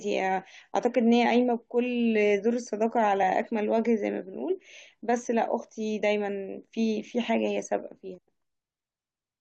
هي اعتقد ان هي قايمه بكل دور الصداقه على اكمل وجه زي ما بنقول بس لا اختي دايما في في حاجه هي سابقه فيها